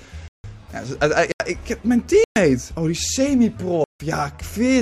Eh, eh, ja, ik heb mijn teammate. Oh, die semi-prof. Ja, ik vind